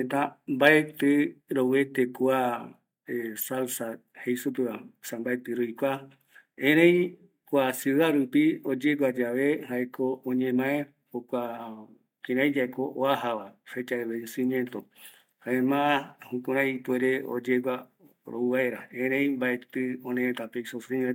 reta mbaetɨ rouete kua salsa jei supeva, mbaetɨ rou kua, erei kua ciudad rupi oyegua yave, jaeko oñemae kiraiyae mako oaja va, fecha de vencimiento, jaema jayae oyegua rou vaera, erei orereta isoseñoreta